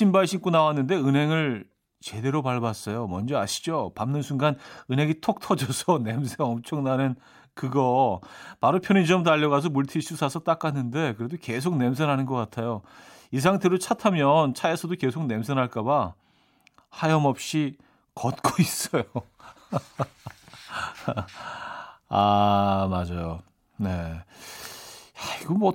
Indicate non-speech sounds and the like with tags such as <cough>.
신발 신고 나왔는데 은행을 제대로 밟았어요. 먼저 아시죠? 밟는 순간 은행이 톡 터져서 <laughs> 냄새 엄청 나는 그거. 바로 편의점 달려가서 물티슈 사서 닦았는데 그래도 계속 냄새 나는 것 같아요. 이 상태로 차 타면 차에서도 계속 냄새 날까봐 하염없이 걷고 <laughs> 있어요. 아, 맞아요. 네. 야, 이거 뭐